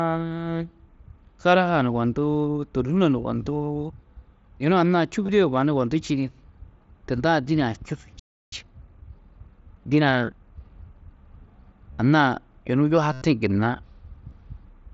karahaa ni yugondú, tôlhuno ni yugondú, yunu anna-ã čubudîe mannu yugondú čîidi tundaã dîne-ã čûsu či. Dîne-ã anna-ã yunu yuhatĩ gunna